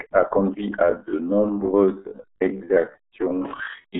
a conduit à de nombreuses exactions et